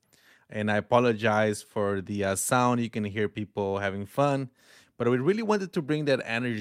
And I apologize for the uh, sound. You can hear people having fun, but we really wanted to bring that energy